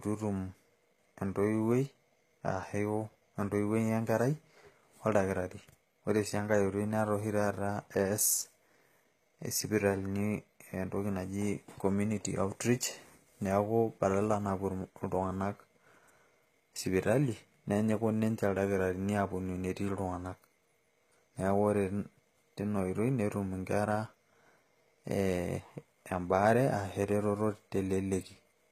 oitutum entoiwuoi ashu entoiwuoi wenkerai oldakitari ore sii enkay oitoi netaa oshi taata ees isipitalini entoki naji community outreach neeku badala napuo iltung'anak sipitali nenyiku ninche ildakitarini aaponu enetii iltung'anak neeku ore tina oitoi netum inkera ee embaare ashu eretoto teleleki.